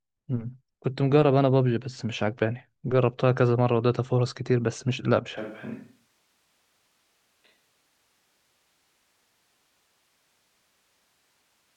مم. كنت مجرب انا بابجي بس مش عجباني جربتها كذا مرة واديتها فرص كتير بس مش لا مش عجباني